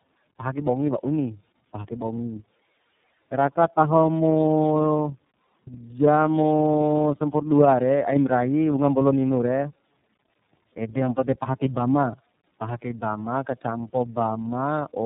paha kai bongi wau ni paha kai bongi raka tahomo jamo sapurdua re aim rai unga mbolo ninu re ede ompo de paha kai bama paha kai bama ka campo bama